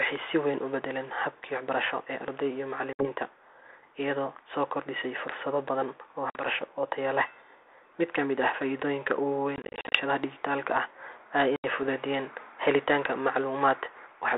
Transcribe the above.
waxay si weyn u beddeshay habkii waxbarasho ee ardayda iyo macallimiinta, iyadoo soo kordhisay fursado badan oo waxbarasho oo tayo leh. Mid ka mid ah faa’iidooyinka ugu weyn ee shaashadaha dhijitaalka ah ayaa ah in ay fududeeyeen helitaanka macluumaad